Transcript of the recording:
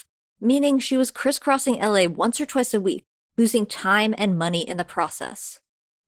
meaning she was crisscrossing LA once or twice a week, losing time and money in the process.